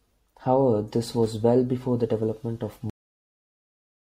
However, this was well before the development of